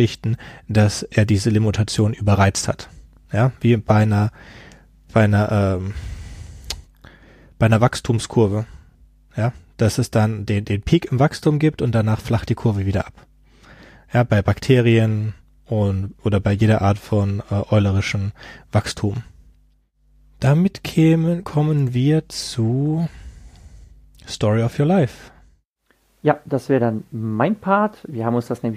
Geschichten, dass er diese Limitation überreizt hat. Ja, wie bei einer, bei einer ähm, bei einer Wachstumskurve. Ja, dass es dann den, den Peak im Wachstum gibt und danach flacht die Kurve wieder ab. Ja, bei Bakterien und, oder bei jeder Art von äh, eulerischem Wachstum. Damit kämen, kommen wir zu Story of Your Life. Ja, das wäre dann mein Part. Wir haben uns das nämlich